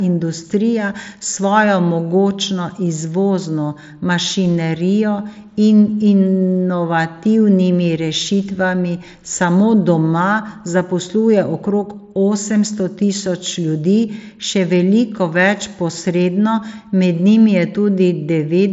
industrija s svojo mogočno izvozno mašinerijo in inovativnimi rešitvami samo doma zaposluje okrog osemsto tisoč ljudi, še veliko več posredno, med njimi je tudi